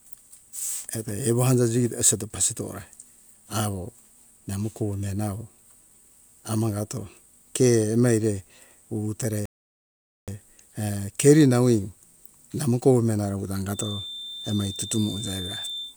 epe ewo hanza jikito eseto pasito ora awo namo kome nawo amangato ke ema eire wuwu tore err keri naui namo komena angato emai tutumo da evira.